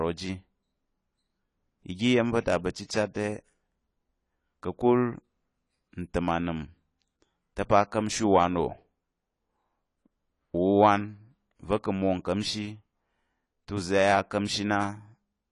nro ji oga iya̱m ta pa̱ chichat. te, ka̱kul ntəm anəm ta̱ pa̱ a ka̱mshi uwanwò uwuwan va̱ kà̱ mwo nka̱mshi ta uza̱ aiya a ka̱mshi nna